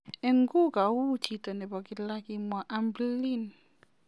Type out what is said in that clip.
Inguu kou chito nebo kilaa, kimwaa Hamblin.